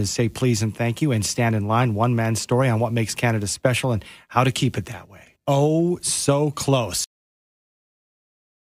is Say Please and Thank You and Stand in Line One Man's Story on What Makes Canada Special and How to Keep It That Way. Oh, so close.